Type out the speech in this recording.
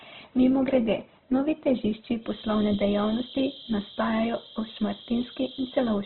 Mimogrede, novi težišči poslovne dejavnosti nastajajo ob Šmartinski in Celovški.